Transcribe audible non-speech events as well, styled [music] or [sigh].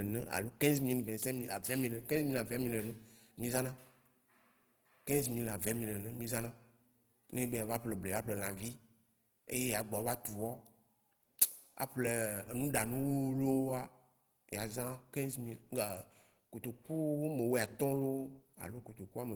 nene. Alo quinze mille, vingt cinq mille, alo vingt mille nene, quinze mille a vingt mille nene mí zã na. Quinze mille a vingt mille nene mí zã na. Ne ebe yeava ƒle bli, aƒle lãvi, eye agbɔ ava tu wɔ, [hesitation] aƒle ŋu ɖanu wuwlui wóa, eya zã quinze mille [unintelligible] kotoku ame wui atɔ loo, alo kotoku ame